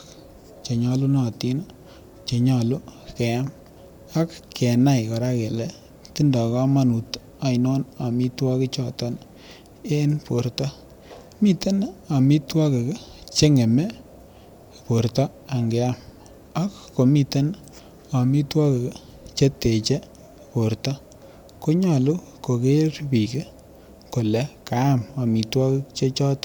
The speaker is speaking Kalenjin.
Che nyolu keam ak kenai kora kele bo kamanut ainon amitwogichoto en borto miten amitwogik ngemei borto angeam ak komiten amitwogik Che teche borto angeam ko nyolu koger bik kole kaam amitwogik Che choton